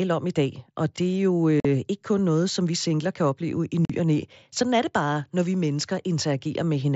om i dag, og det er jo øh, ikke kun noget, som vi singler kan opleve i ny og næ. Sådan er det bare, når vi mennesker interagerer med